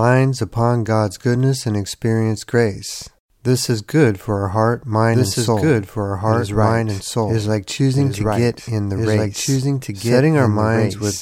minds upon God's goodness and experience grace. This is good for our heart, mind, and soul. It is right. It is like choosing to get in the race. Setting our minds with